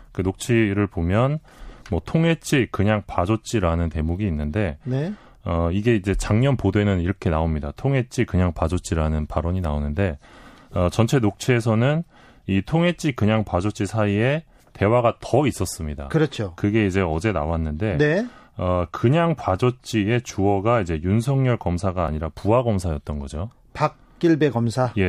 그 녹취를 보면 뭐 통했지 그냥 봐줬지라는 대목이 있는데 네. 어 이게 이제 작년 보도에는 이렇게 나옵니다. 통했지 그냥 봐줬지라는 발언이 나오는데 어 전체 녹취에서는 이 통했지 그냥 봐줬지 사이에 대화가 더 있었습니다. 그렇죠. 그게 이제 어제 나왔는데 네. 어 그냥 봐줬지의 주어가 이제 윤석열 검사가 아니라 부하 검사였던 거죠. 박길배 검사.